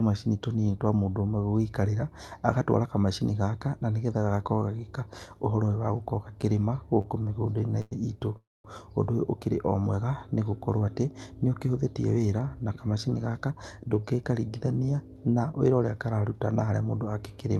tũmacini tũnini twa mũndũ umwe gũgĩikarĩra agatwara kamacini gaka na nĩgetha gagagĩkorwo gagĩka ũhoro ũyũ wa gukorwo gakĩrĩma gũkũ mĩgũnda-inĩ itũ ,ũndũ ũyũ ũkĩrĩ o mwega nĩgũkorwo atĩ nĩ ũkĩhũthíĩtie wĩra na kamacini gaka ndũgĩkaringithania na wĩra ũrĩa kararuta na harĩa mũndũ aragĩkĩrĩma.